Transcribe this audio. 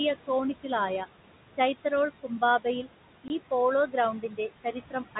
മധ്യപ്രദേശിൽ മധ്യ പ്ലീസ്റ്റോസീൻ കാലഘട്ടത്തിൽ ജനവാസമുണ്ടായിരുന്നിരിക്കാം എന്നാണ് നർമ്മദാ താഴ്‌വരയിലെ ഹത്‌നോറയിൽ കണ്ടെത്തിയ ഹോമോ ഇറക്‌റ്റസിന്റെ ഒറ്റപ്പെട്ട അവശിഷ്ടങ്ങൾ